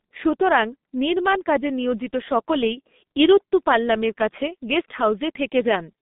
সুতরাং, নির্মাণ কাজে নিয়োজিত সকলেই ইরুত্তু পাল্লামের কাছে গেস্ট হাউজে থেকে যান।